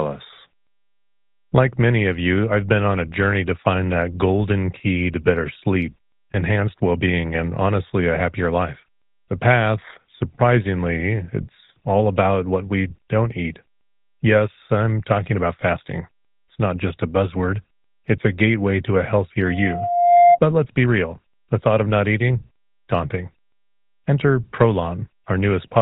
Callas. Like many of you, I've been on a journey to find that golden key to better sleep, enhanced well being, and honestly, a happier life. The path, surprisingly, it's all about what we don't eat. Yes, I'm talking about fasting. It's not just a buzzword, it's a gateway to a healthier you. But let's be real the thought of not eating? Daunting. Enter Prolon, our newest